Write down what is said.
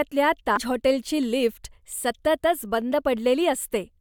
ताज हॉटेलची लिफ्ट सततच बंद पडलेली असते.